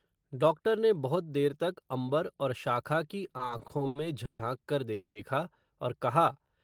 doctor ने बहुत देर तक, अंबर और शाखा की आंखों में झांक कर, देखा और कहा,